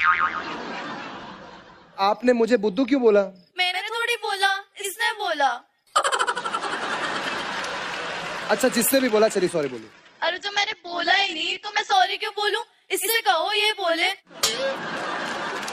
आपने मुझे बुद्धू क्यों बोला मैंने थोड़ी बोला इसने बोला अच्छा जिसने भी बोला चलिए सॉरी बोलो अरे जो मैंने बोला ही नहीं तो मैं सॉरी क्यों बोलूं इससे कहो ये बोले